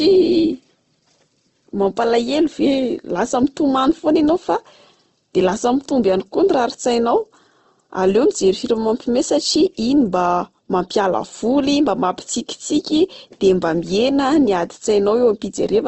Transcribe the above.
satria mampalahelo ve, lasa mitomany foana enao, fa de lasa mitombo ihany koa ny rarin-tsainao. Aleo mijery mampihomehy satria iny mba mampiala voly. Mba mampitsikitsiky, de mba mihena ny adi-tsainao eo ampijerevana